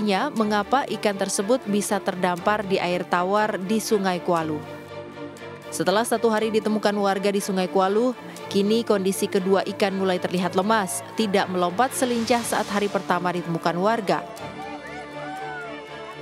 mengapa ikan tersebut bisa terdampar di air tawar di Sungai Kualu. Setelah satu hari ditemukan warga di Sungai Kualu, kini kondisi kedua ikan mulai terlihat lemas, tidak melompat selincah saat hari pertama ditemukan warga.